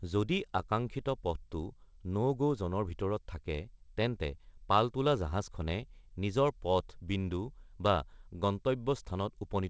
যদি আকাংক্ষিত পথটো ন’-গ’ জ’নৰ ভিতৰত থাকে, তেন্তে পালতোলা জাহাজখনে নিজৰ পথ বিন্দু বা গন্তব্যস্থানত উপনীত